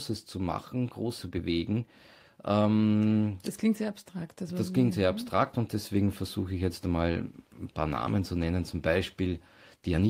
zu machen, große zu bewegen. Ähm, das klingt sehr abstrakt. Also das klingt sehr mhm. abstrakt und deswegen versuche ich jetzt einmal ein paar Namen zu nennen. Zum Beispiel die